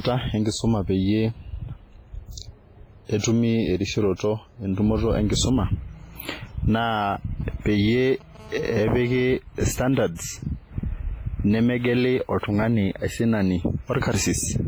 enkisuma peyie etumi erishuroto entumoroto enkisuma naa peyie epiki standards , nemegeli oltungani aisinani orkarsis